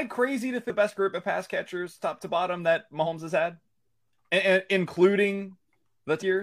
crazy to the best group of pass catchers, top to bottom, that Mahomes has had, a- including the years?